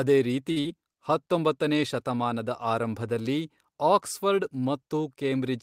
ಅದೇ ರೀತಿ, ಹತ್ತೊಂಬತ್ತನೇ ಶತಮಾನದ ಆರಂಭದಲ್ಲಿ ಆಕ್ಸ್ಫರ್ಡ್ ಮತ್ತು ಕೇಂಬ್ರಿಡ್ಜ್ನ